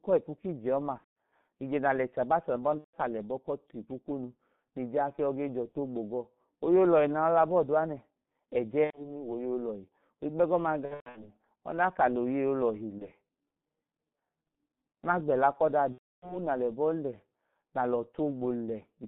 kọọ ipuk ije oma ije na lẹ chaba chaba ka lẹbọ k’ọtu ipukuna n’ije ke yọ ge jọtu ogbogọ, oyeyi olohi na yọ labọ duuane. Ejenjinu w’oyeyi olọhi ohigbegọma ga lami ọdan ka lọyei olọhi lẹ nagbẹla kọdadun na lebọ lẹ na lọtu ogbo le